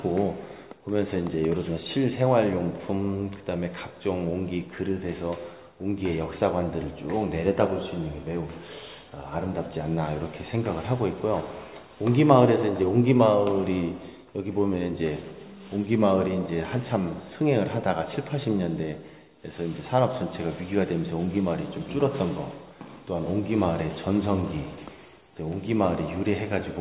보면서 이제 요런 실생활용품 그다음에 각종 온기 그릇에서 온기의 역사관들을 쭉 내려다볼 수 있는 게 매우 어, 아름답지 않나 이렇게 생각을 하고 있고요. 온기 마을에서 이제 온기 마을이 여기 보면 이제 온기 마을이 이제 한참 승행을 하다가 7, 80년대에서 이제 산업 전체가 위기가 되면서 온기 마을이 좀 줄었던 거 또한 옹기마을의 전성기, 옹기마을이 유래해가지고